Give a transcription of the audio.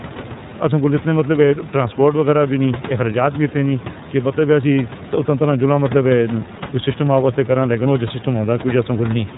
اور تُمکو اِتّے مطلب ہے ٹرانسپورٹ وَغیرہ بھی نہیں، اِک بھی ہوتے نہیں کے مطلب ایسی تو اُتنا تو جو مطلب ہے کُجھ سسٹم آ کرن نہیں۔